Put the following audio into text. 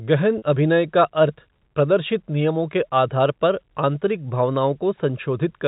गहन अभिनय का अर्थ प्रदर्शित नियमों के आधार पर आंतरिक भावनाओं को संशोधित